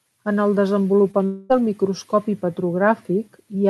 En el desenvolupament del microscopi petrogràfic hi